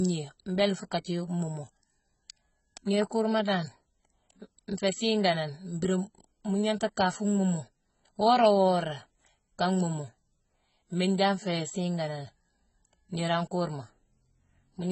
ngnii, mbééla nfuu kaji mhuumu. Niir kuurma dan, nféé siiganane mbiri-mu gnanghta ka fuu mhuumu wora-wora ka mhuumu. Mmiigne dan nféé siiganane niiraa kuurma. Mu